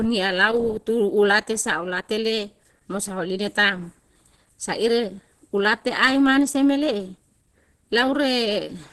niyalau tu ulate sau ulatele mo sau uletaka saire ulate ai mane seme lee laure